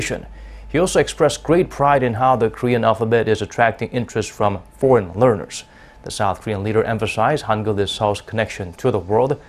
He also expressed great pride in how the Korean alphabet is attracting interest from foreign learners. The South Korean leader emphasized Hangeul is Seoul's connection to the world,